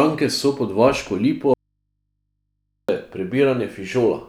Vaščanke so pod vaško lipo prebiranje fižola.